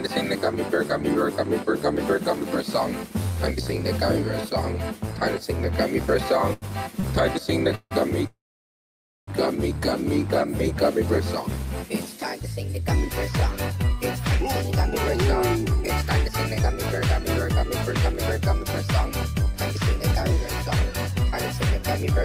to sing the gummy bear, gummy bear, gummy bear, gummy bear, gummy bear song. Time to sing the gummy bear song. Time to sing the gummy bear song. Time to sing the gummy, gummy, gummy, gummy, gummy bear song. It's time to sing the gummy bear song. It's time to sing the gummy bear song. It's time to sing the gummy bear, gummy bear, gummy bear, gummy bear, gummy bear song. favorite